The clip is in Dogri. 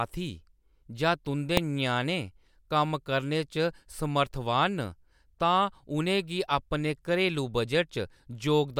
साथी जां तुंʼदे ञ्याणें कम्म करने च समर्थवान न, तां उʼनें गी अपने घरेलू बजट च जोगदान